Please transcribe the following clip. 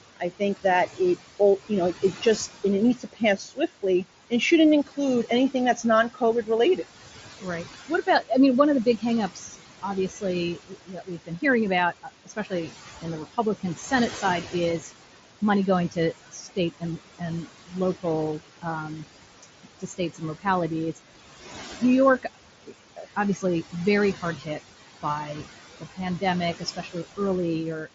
I think that it all, you know, it, it just and it needs to pass swiftly and shouldn't include anything that's non-COVID related. Right. What about? I mean, one of the big hangups, obviously, what we've been hearing about, uh, especially in the Republican Senate side, is money going to state and and local um, to states and localities. New York, uh, obviously, very hard hit by the pandemic, especially earlier